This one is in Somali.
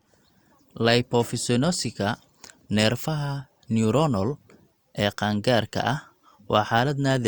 Lipofuscinosiska neerfaha neuronal ee qaangaarka ah waa xaalad naadir